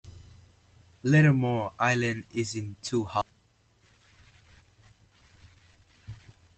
Lettermore island is in two halves.